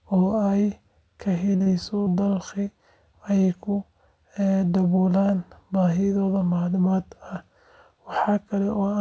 oo ay ka helaan dakhli ay ku daboolaan baahiyaha maalinlaha ah. Waxa kale oo